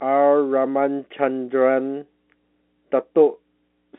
R Ramachandran Dato